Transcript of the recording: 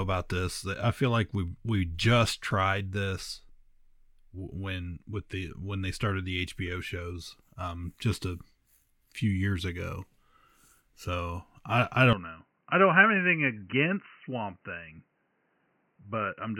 about this. I feel like we we just tried this when with the when they started the HBO shows um just a few years ago. So, I I don't know. I don't have anything against Swamp Thing, but I'm